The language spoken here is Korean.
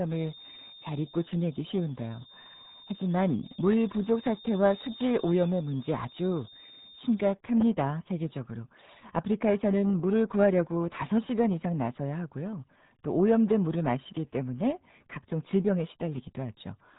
소중함을 잘 잊고 지내기 쉬운데요. 하지만 물 부족 사태와 수질 오염의 문제 아주 심각합니다. 세계적으로. 아프리카에서는 물을 구하려고 5시간 이상 나서야 하고요. 또 오염된 물을 마시기 때문에 각종 질병에 시달리기도 하죠.